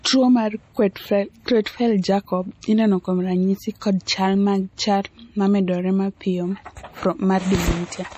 tuo mar Creutzfeldt Jakob ineno kuom ranyisi kod chal mag chal mamedore mapiyo mar dementia